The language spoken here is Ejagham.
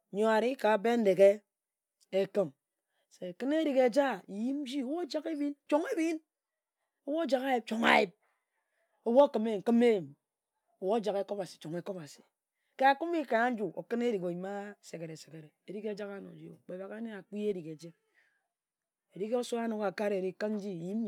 Nyor ari ka Bendeghe Ekeb se kǝn erig eja yim nji o-bu ojak ehbin, chong ehbin o-bu ojak ayip, chong ayip o-bu okima eyim, kim eyim o-bu ojak ekwabasi, Chong ekwabasi. Ka kume ka nju okǝnna erig oyima segere segere ejame anor. Kpe bak ene a kpi erig eje. Erig osowo a nok a kari wa erig kǝn nji yim